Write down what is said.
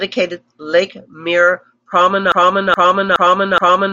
dedicated the Lake Mirror Promenade